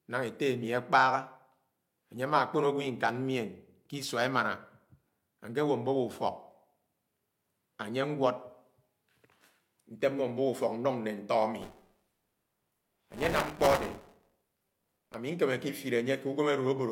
nañga ette ami ãkpáhá ãnye amã ãkpón ãgwo íkán ñyien ki-isuá émàné akéwó mbób úfók añye añwod nte mmõ mbób ufok nlúng ñe ñto ámi ánye anám ñkpọ́ adẽ ami ñkéméké ifite. Ánye ké ùwám alolobad.